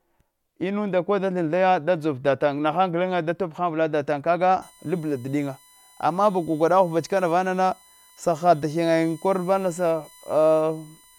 inunda koda thin thaya dadzov datayan nahan gulenye da top avla da tanye kaga labla didinya ama bagwa gwada ghuvach kana vana na sahahad dahenyayin kor vana sa